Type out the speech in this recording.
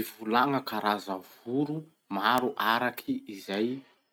Mivolagna karaza voro maro araky izay